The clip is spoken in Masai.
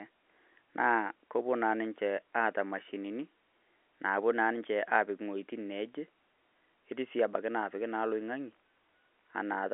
naa kepuo naa ninche ataa mashinini napuo naa ninche apik ewuejitin neje ketii sii napiki oloingange enaa